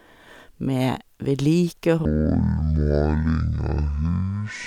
Med vedlikehold, maling av hus,